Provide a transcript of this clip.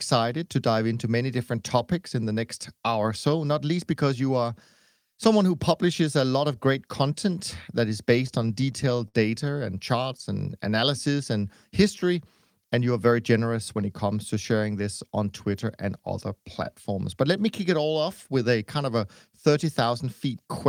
excited to dive into many different topics in the next hour or so, not least because you are someone who publishes a lot of great content that is based on detailed data and charts and analysis and history and you are very generous when it comes to sharing this on Twitter and other platforms. But let me kick it all off with a kind of a 30,000 feet